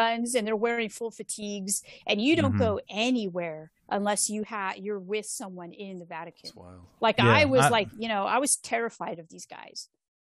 guns and they're wearing full fatigues, and you don't mm-hmm. go anywhere unless you had you're with someone in the Vatican. Like yeah, I was I, like, you know, I was terrified of these guys.